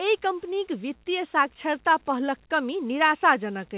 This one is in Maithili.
एहि कम्पनीक वित्तीय साक्षरता पहलक कमी निराशाजनक